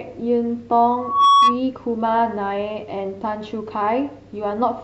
Yeun Thong Hri Kumar Nair and Tan Choo Kai you are not